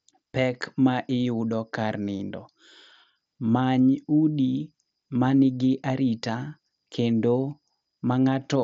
Pek ma iyudo kar nindo. Many udi manigi arita kendo ma ng'ato